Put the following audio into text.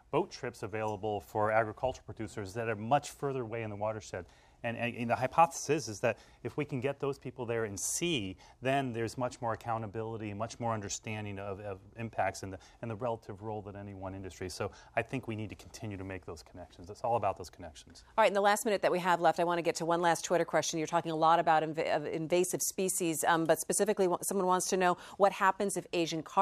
boat trips available for agricultural producers that are much further away in the watershed. And, and, and, the hypothesis is that if we can get those people there and see, then there's much more accountability, much more understanding of, of impacts and the, and the relative role that any one industry. So I think we need to continue to make those connections. It's all about those connections. All right, in the last minute that we have left, I want to get to one last Twitter question. You're talking a lot about inv invasive species, um, but specifically someone wants to know what happens if Asian carp